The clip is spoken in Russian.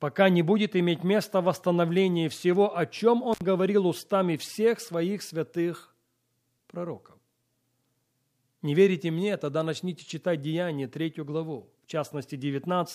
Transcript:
пока не будет иметь место восстановление всего, о чем Он говорил устами всех своих святых пророков. Не верите мне, тогда начните читать Деяния, третью главу в частности 19,